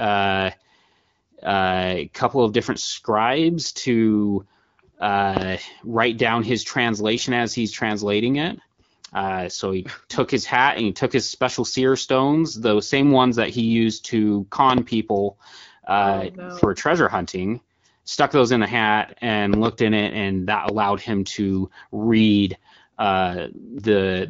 Uh, a uh, couple of different scribes to uh, write down his translation as he's translating it. Uh, so he took his hat and he took his special seer stones, the same ones that he used to con people uh, oh, no. for treasure hunting, stuck those in a hat and looked in it, and that allowed him to read uh, the